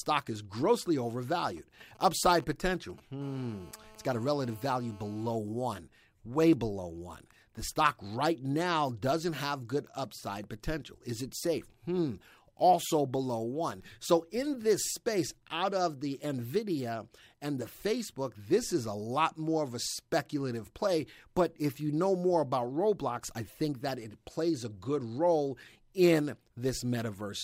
stock is grossly overvalued. Upside potential, hmm, it's got a relative value below one way below one. The stock right now doesn't have good upside potential. Is it safe? Hmm, also below one. So, in this space, out of the Nvidia and the Facebook, this is a lot more of a speculative play. But if you know more about Roblox, I think that it plays a good role in this metaverse